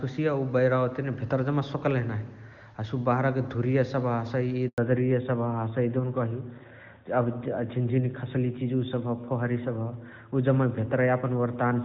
निस्कोसिय । उ बैरावा तेने भेतरअ जम्मा सोकलही नाही । हसे उअ बहराक धुरिया सबह हसइ डडरिय सबह हसइ देउकही एबे झिन्झिनी खसाली चिजुवा सबह फोहरी सबह उ जाममे भेतरअ यापन ओरि तान्सिय